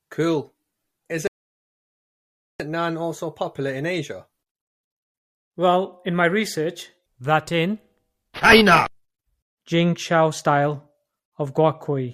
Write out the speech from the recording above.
Cool. Isn't naan also popular in Asia? Well, in my research, that in China, Jingxiao style of guokui